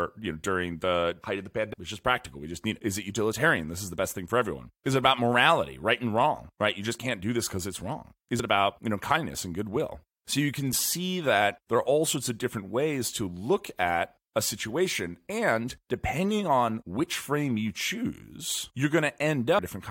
you know during the height of the pandemic, which is practical. We just need is it utilitarian? This is the best thing for everyone. Is it about morality, right and wrong? Right, you just can't do this because it's wrong. Is it about you know kindness and goodwill? So you can see that there are all sorts of different ways to look at a situation. And depending on which frame you choose, you're going to end different